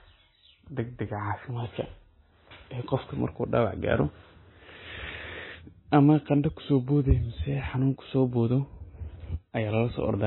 dagdaga cafimaadka oo qofka markuu dawac gaaro, ama qanda kusoo bode ama xanuun kusoo boodo ayaa la geeya,